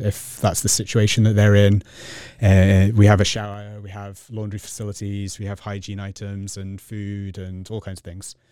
if that's the situation that they're in. Uh, we have a shower, we have laundry facilities, we have hygiene items and food and all kinds of things.